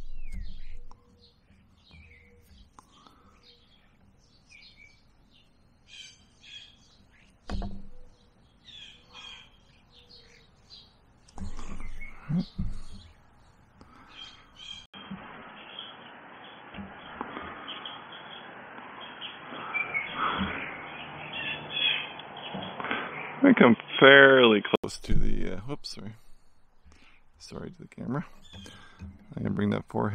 I think I'm fairly close to the, uh, whoops, sorry. Sorry to the camera. I'm gonna bring that forehead